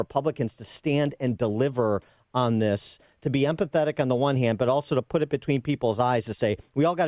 Republicans to stand and deliver on this, to be empathetic on the one hand, but also to put it between people's eyes to say, we all got to